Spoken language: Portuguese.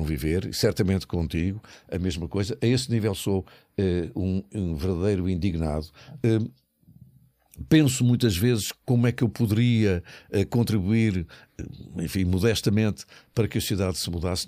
viver, certamente contigo a mesma coisa. A esse nível sou uh, um, um, verdadeiro indignado. Uh, penso muitas vezes como é que eu poderia eh, contribuir, eh, enfim, modestamente, para que a sociedade se mudasse.